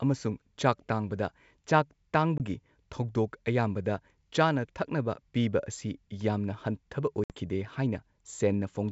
ꯑꯃꯁꯨꯡ ꯆꯥꯛ ꯇꯥꯡꯕꯗ, ꯆꯥꯛ ꯇꯥꯡꯕꯒꯤ ꯊꯧꯗꯣꯛ ꯑꯌꯥꯝꯕꯗ ꯆꯥꯅ ꯊꯛꯅꯕ ꯄꯤꯕ ꯑꯁꯤ ꯌꯥꯝꯅ ꯍꯟꯊꯕ ꯑꯣꯏꯈꯤꯗꯦ ꯍꯥꯏꯅ ꯁꯦꯟꯅ